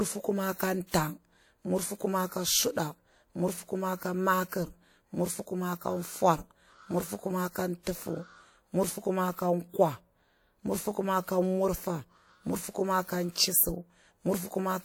kumari ka tang, murfukumari ka suɗe, mw fukumari ka makir, murfukumari ka fwar, murfukumari ka tufu, murfukumari ka kwa, murfukumari ka murfa, murfukumari ka chisu, murfukumari